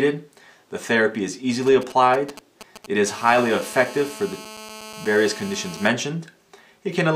treated. The therapy is easily applied. It is highly effective for the various conditions mentioned. It can